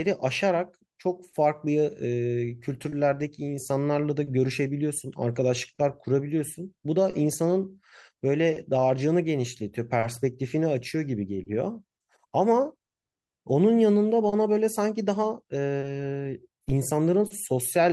aşarak çok farklı e, kültürlerdeki insanlarla da görüşebiliyorsun. Arkadaşlıklar kurabiliyorsun. Bu da insanın böyle dağarcığını genişletiyor, perspektifini açıyor gibi geliyor. Ama onun yanında bana böyle sanki daha e, insanların sosyal